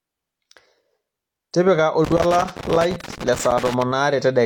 tipika oltuala lai lesaa tomon aare